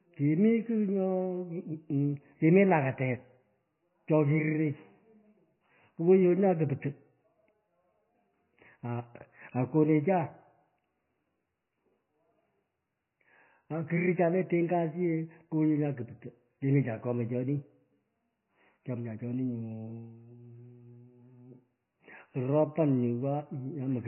kimis kigh nyo kimi kim, lakatet. Cho karei. Kuwo yoonyan kuputu oku okonecha. Akurir na le tingas yee kuwo yoo nyan koputu. kemicha keumey choni kyemcha chon, nyuuuu ropan nyu waa mokorir